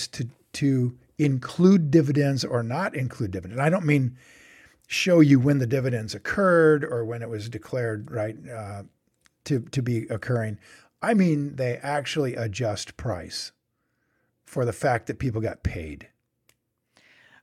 to to include dividends or not include dividends. I don't mean show you when the dividends occurred or when it was declared right uh, to to be occurring. I mean they actually adjust price for the fact that people got paid.